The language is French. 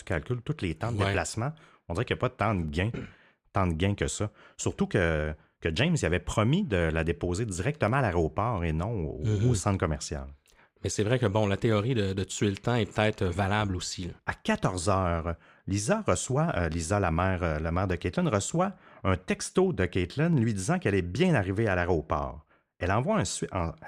calcules tous les temps de déplacement, on dirait qu'il n'y a pas tant de gain, tant de gain que ça. Surtout que, que James avait promis de la déposer directement à l'aéroport et non au, mm-hmm. centre commercial. Mais c'est vrai que bon, la théorie de, tuer le temps est peut-être valable aussi. À 14 heures, Lisa reçoit, euh, Lisa, la mère, euh, la mère de Caitlin, reçoit un texto de Caitlin lui disant qu'elle est bien arrivée à l'aéroport. Elle envoie, ensuite